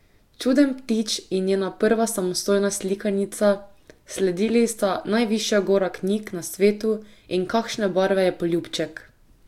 Čuden ptič je njena prva samostojna slikanica, sledili sta Najvišja gora knjig na svetu in Kakšne barve je poljubček?